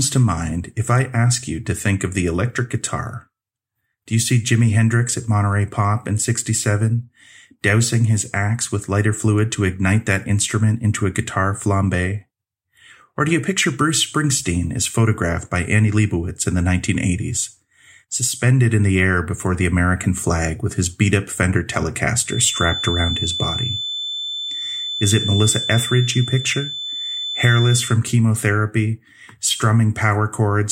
to mind if I ask you to think of the electric guitar? Do you see Jimi Hendrix at Monterey Pop in 67, dousing his axe with lighter fluid to ignite that instrument into a guitar flambe? Or do you picture Bruce Springsteen as photographed by Annie Leibovitz in the 1980s? suspended in the air before the American flag with his beat up Fender Telecaster strapped around his body. Is it Melissa Etheridge you picture? Hairless from chemotherapy, strumming power chords